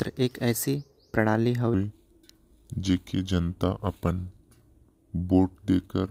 एक ऐसी प्रणाली होवे जेके जनता। अपन वोट देकर अपन